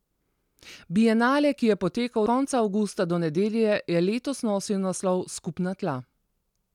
Bienale, ki je potekal konca avgusta do nedelje, je letos nosil naslov Skupna tla.